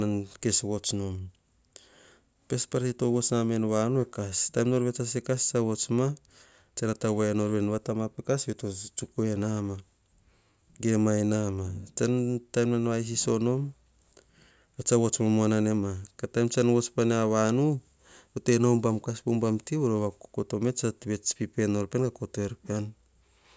enana